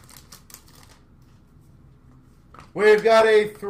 We've got a